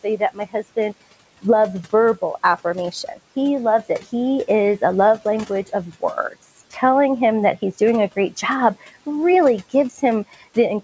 study that my husband loves verbal affirmation. He loves it. He is a love language of words. Telling him that he's doing a great job really gives him the